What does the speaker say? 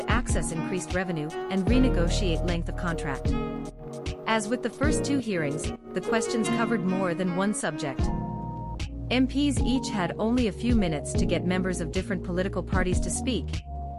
to access increased revenue and renegotiate length of contract. As with the first two hearings, the questions covered more than one subject. MPs each had only a few minutes to get members of different political parties to speak,